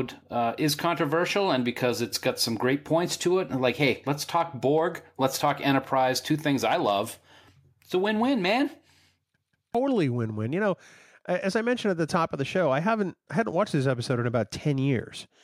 uh, is controversial and because it's got some great points to it, like, hey, let's talk Borg, let's talk Enterprise, two things I love. It's a win win, man. totally win win. You know, as I mentioned at the top of the show, I haven't I hadn't watched this episode in about ten years,